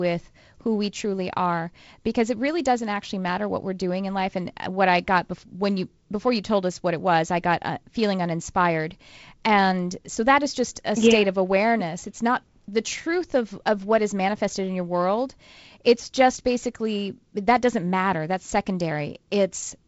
with who we truly are, because it really doesn't actually matter what we're doing in life. And uh, what I got bef- when you before you told us what it was, I got a uh, feeling uninspired, and so that is just a yeah. state of awareness. It's not the truth of, of what is manifested in your world, it's just basically that doesn't matter. That's secondary. It's